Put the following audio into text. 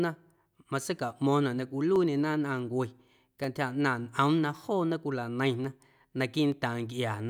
matseicaꞌmo̱ⁿnaꞌ na cwiluiindye nnꞌaⁿncue cantyja ꞌnaaⁿꞌ ñꞌoom na joona cwilaneiⁿna naquiiꞌntaaⁿ ncꞌiaana.